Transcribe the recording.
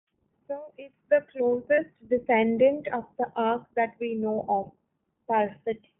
"So it's the closest descendant of the Ark that we know of," Parfitt